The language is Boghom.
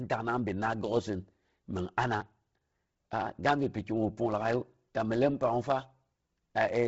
dangnang binna gak'osɨn, mɨn ana, aa ga bin piku pung lag'aiyu, ta millom pangnga fa